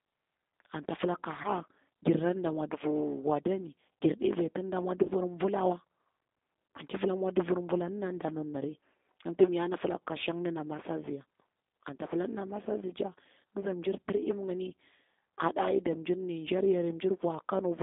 anta pila ka ha ngir nda mwadubur wadani gira beti nda mwadubur bula wa, anti pila mwa dubur bula dana da mimmiri, anti mayanna pila ƙa shang dina masi a nzi ya, anta pila ndana masa a nzi tcha, ngida mjir tir imi ngini aɗa ai nda mjir niger, mjir bwa kano